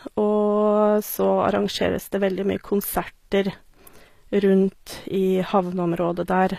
Og så arrangeres det veldig mye konserter rundt i havneområdet der